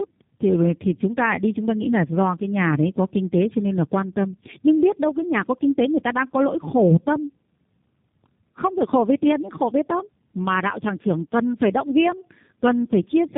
thì thì chúng ta đi chúng ta nghĩ là do cái nhà đấy có kinh tế cho nên là quan tâm nhưng biết đâu cái nhà có kinh tế người ta đang có lỗi khổ tâm không phải khổ với tiền nhưng khổ với tâm mà đạo tràng trưởng cần phải động viên cần phải chia